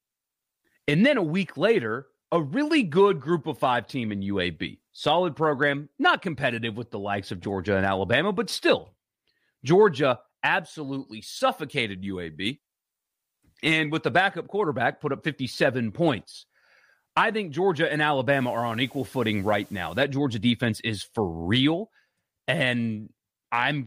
And then a week later, a really good group of five team in UAB. Solid program, not competitive with the likes of Georgia and Alabama, but still, Georgia absolutely suffocated UAB. And with the backup quarterback, put up 57 points. I think Georgia and Alabama are on equal footing right now. That Georgia defense is for real. And I'm